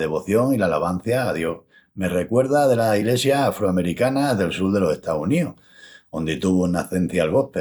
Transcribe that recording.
devoción i l'alabancia a Dios. Me recuerda delas ilesias afru-americanas del sul delos Estaus Unius, ondi tuvu nacencia'l góspel.